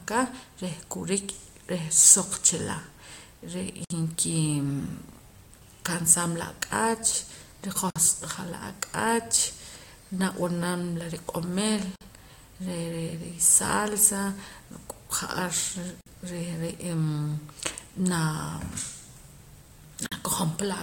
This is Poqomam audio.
ka reh kurik reh soq chila re'ee nkii kamsaam la ak'ach rijosq'aja la ak'ach nab'anam la riq'omil reh risalsa ja'ar reh re'ee naa kojompa la